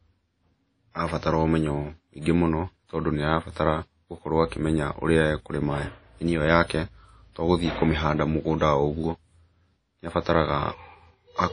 arabara ũmenyo mũingĩ mũno tondũ nĩarabatara gũkorwo akĩmenya ũrĩa e kũrĩma nyeni ĩyo yake to gũthiĩ kũmĩhanda mũgũnda o ũgũo nĩabataraga